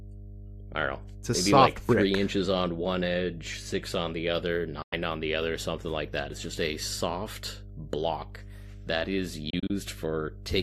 I don't know. It's maybe like three inches on one edge, six on the other, nine on the other, something like that. It's just a soft block that is used for taking